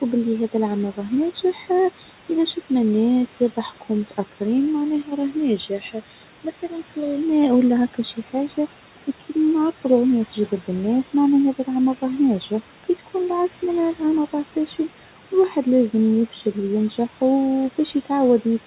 بلي هذا العمل راه ناجح إذا شفنا الناس يضحكوا متأخرين معناها راه ناجح مثلا في الغناء ولا هكا شي حاجة اكين نعرفوا الأغنية تجذب الناس معناها هذا العمل رآه ناجح، وكى تكون لايص معناها العمل رآه فاشل الواحد لازم يفشل وينجح وباش يتعود